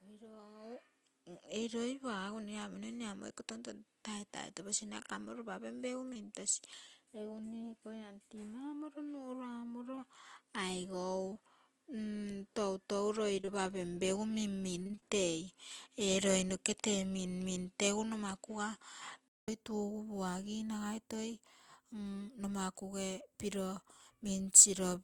Oii lo ei loi paa egu noge apomino mne iko touno taitai toposina kamo lopa pempegu mintosi. egu mne ekoi aunty mau morino nuro amuro aigou toutou loi lopa pempegu minmi tei, ee loi noke tee mimmintegu nomakuga toi tugu puagi nagai toi nomakugei pero, minsiro